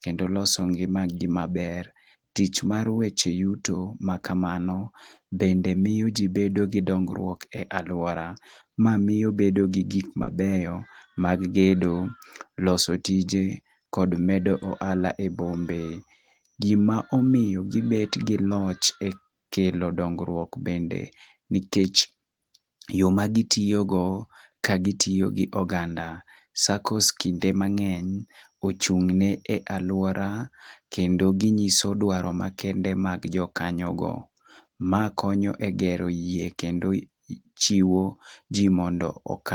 kendo loso ngima gi maber .Tich mar weche yudo ma kamano bende miyo jii donjo gi dongruok e aluora. Ma miyo gimedo gi gik mabeyo mag gedo loso tije kod medo ohala e bombe .Gimomiyo gibet gi loch e kelo dongruok bende nikech yoo ma gitiyo go ka gitiyo gi oganda, saccos kinde mang'eny ochung' ne aluora kendo ginyiso dwaro makende mag jokanyo go. Ma konyo e gero yie kendo jiwo jii mondo okaw